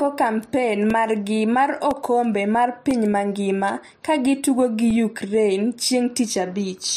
kampen margi mar okombe mar piny mangima ka gitugo gi Ukraine chieng' tich abich